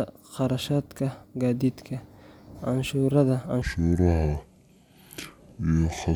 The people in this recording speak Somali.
kharashaadka gaadiidka, canshuuraha, iyo